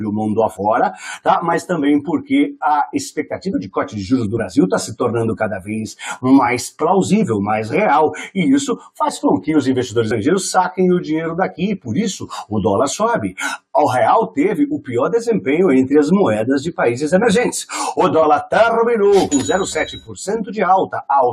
mundo afora, tá? mas também porque a expectativa de corte de juros no Brasil está se tornando cada vez mais plausível, mais real, e isso faz com que os investidores estrangeiros saquem o dinheiro daqui, por isso o dólar sobe o real teve o pior desempenho entre as moedas de países emergentes. O dólar terminou com 0,7% de alta aos